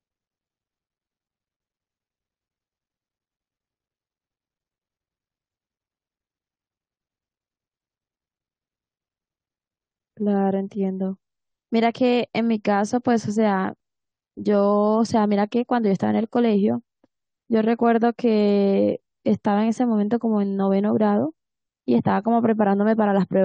Claro, entiendo. Mira que en mi caso, pues, o sea, yo, o sea, mira que cuando yo estaba en el colegio, Yo recuerdo que estaba en ese momento como en noveno grado y estaba como preparándome para las pruebas